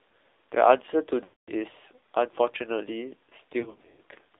the answer to is unfortunately still vague